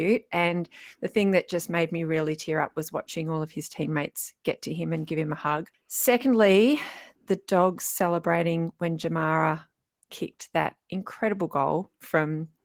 And the thing that just made me really tear up was watching all of his teammates get to him and give him a hug. Secondly, the dogs celebrating when Jamarra kicked that incredible goal from